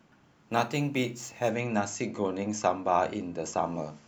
nothing beats having Nasi Goreng Sambal in the summer